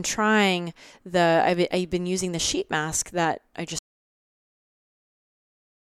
trying the I've, I've been using the sheet mask that I just